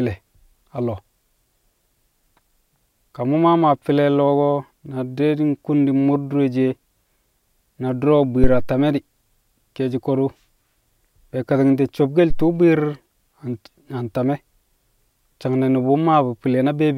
fi̱le̱ a lo̱o̱, ka mu̱ maa maa fi̱le̱ lo̱o̱ ko̱, na di̱rẹ di̱ nkun di̱ mmu̱r- dur re̱ she̱ na du̱ro̱ bwi̱i̱r a tame̱ di̱, ke̱e̱shi̱ ko̱du̱ be̱e̱kati̱ng di̱ sobkel tṵṵ bwi̱i̱r a ntame̱ sang ne̱ nu̱bu̱ mmaa bu̱ fi̱lẹ na be̱e̱bi̱l